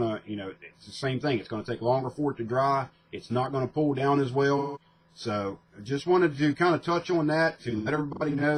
gonna you know it's the same thing. It's gonna take longer for it to dry. It's not gonna pull down as well. So I just wanted to kind of touch on that to let everybody know